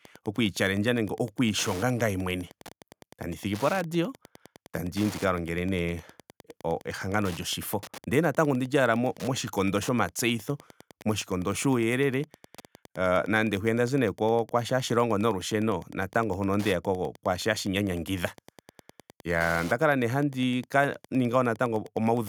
Okwii challenger nenge. okwiishonga ngaye mwene tandi thigipo oradio. tandiyi ndi ka longele nee ehangano lyoshifo. Ndee natango ondili ashike moshikondo shomatseyitho. moshikondo shuuyelele nenge hwiya ndazi nee kwali hashi longo nolusheno. ondeya kwaashi hashi nyanyangidha. Iyaa onda kala nee handi ka ninga omaudhano.